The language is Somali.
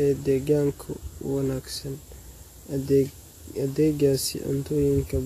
adegasi cuntoyinka